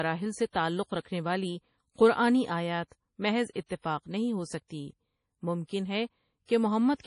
مراحل سے تعلق رکھنے والی قرآنی آیات محض اتفاق نہیں ہو سکتی ممکن ہے کہ محمد ۖکے